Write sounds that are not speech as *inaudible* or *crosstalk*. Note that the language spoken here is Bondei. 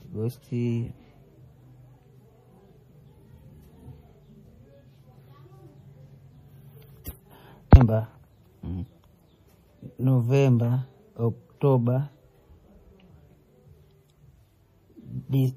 agosti *noise* novemba oktoba